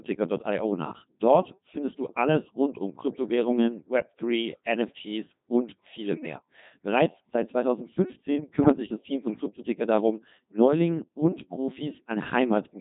cryptoticker.io nach. Dort findest du alles rund um Kryptowährungen, Web3, NFTs und viele mehr. Bereits seit 2015 kümmert sich das Team von Cryptoticker darum, Neulingen und Profis eine Heimat im